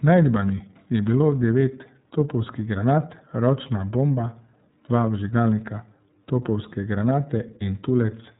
najdbami je bilo devet topovskih granat, ročna bomba, dva vžigalnika topovske granate in tulec